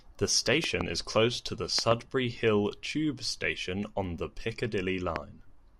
The station is close to the Sudbury Hill tube station on the Piccadilly line.